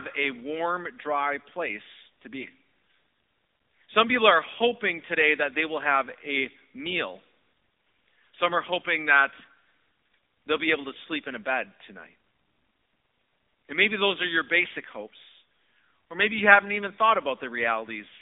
a warm, dry place to be. Some people are hoping today that they will have a meal. Some are hoping that they'll be able to sleep in a bed tonight. And maybe those are your basic hopes. Or maybe you haven't even thought about the realities